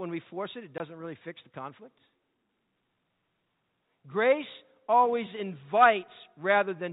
when we force it, it doesn't really fix the conflict? Grace always invites rather than